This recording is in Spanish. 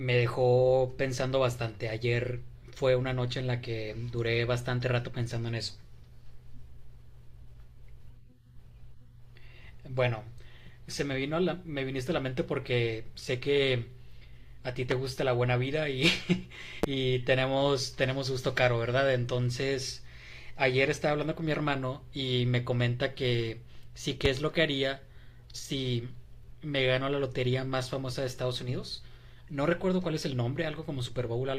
me dejó pensando bastante. Ayer fue una noche en la que duré bastante rato pensando en eso. Bueno, se me vino a la- me viniste a la mente porque sé que a ti te gusta la buena vida y, y tenemos, tenemos gusto caro, ¿verdad? Entonces, ayer estaba hablando con mi hermano y me comenta que sí que es lo que haría si me gano la lotería más famosa de Estados Unidos. No recuerdo cuál es el nombre, algo como Super Bowl, algo